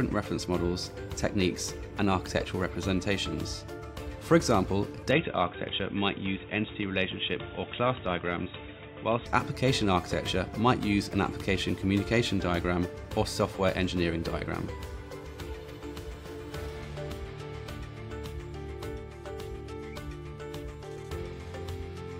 reference models, techniques, and architectural representations. For example, data architecture might use entity relationship or class diagrams, whilst application architecture might use an application communication diagram or software engineering diagram.